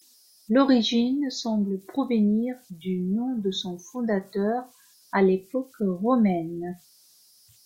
L'origine semble provenir du nom de son fondateur à l'époque romaine.